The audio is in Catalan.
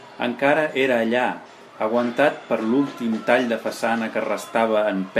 Encara era allà, aguantat per l'últim tall de façana que restava en